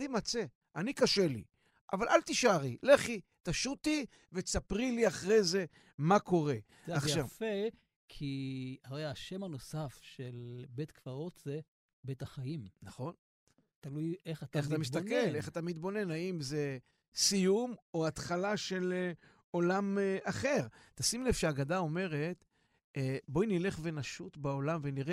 קדימה, צא, אני קשה לי, אבל אל תישארי, לכי, תשוטי ותספרי לי אחרי זה מה קורה. זה עכשיו, יפה. כי הרי השם הנוסף של בית קברות זה בית החיים. נכון. תלוי איך אתה איך מתבונן. איך אתה מסתכל, איך אתה מתבונן, האם זה סיום או התחלה של אה, עולם אה, אחר. תשים לב שהאגדה אומרת, אה, בואי נלך ונשוט בעולם ונראה